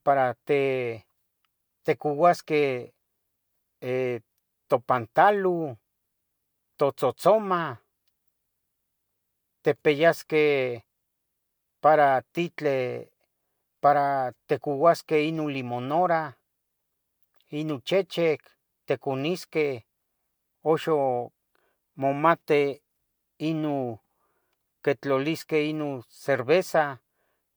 para timocouisqueh topantalo totzotzoma tipiyasqueh para titl para ticcouasqueh Inon limonarah Inon chechec ticonesqueh oxo momati inon quitlolisqueh inon cerveza